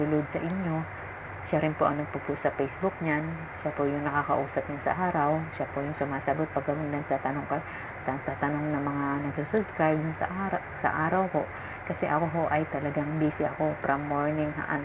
nag-load sa inyo. Siya rin po ang nagpo-post sa Facebook niyan. Siya po yung nakakausap niyo sa araw. Siya po yung sumasagot pag nagtatanong ka, tatanong ng mga nagsusubscribe sa araw, sa araw ko. Kasi ako ho ay talagang busy ako from morning until